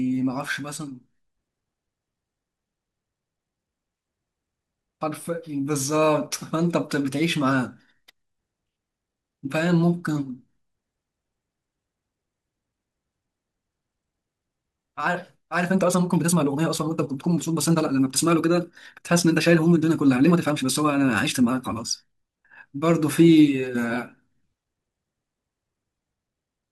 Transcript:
ما أعرفش مثلا عارف بالظبط فأنت بت- بتعيش معاه فاهم ممكن عارف عارف أنت أصلا ممكن بتسمع الأغنية أصلا وأنت بت- بتكون مبسوط بس أنت لا لما بتسمع له كده بتحس إن أنت شايل هموم الدنيا كلها ليه ما تفهمش بس هو أنا عشت معاه خلاص برضه في آه،